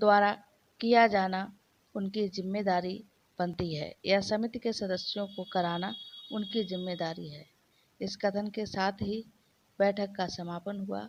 द्वारा किया जाना उनकी जिम्मेदारी बनती है यह समिति के सदस्यों को कराना उनकी जिम्मेदारी है इस कथन के साथ ही बैठक का समापन हुआ